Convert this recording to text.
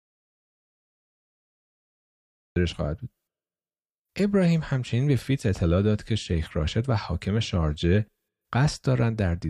منتظرش خواهد بود ابراهیم همچنین به فیت اطلاع داد که شیخ راشد و حاکم شارجه قصد دارند در